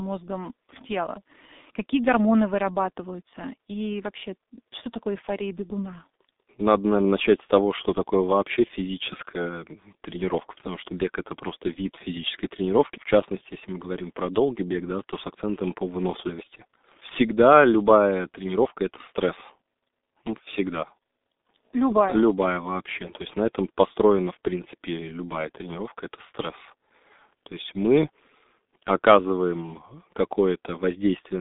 мозгом в тело? Какие гормоны вырабатываются? И вообще, что такое эйфория бегуна? Надо, наверное, начать с того, что такое вообще физическая тренировка, потому что бег это просто вид физической тренировки. В частности, если мы говорим про долгий бег, да, то с акцентом по выносливости. Всегда любая тренировка это стресс. Ну, всегда. Любая. Любая вообще. То есть на этом построена, в принципе, любая тренировка это стресс. То есть мы оказываем какое-то воздействие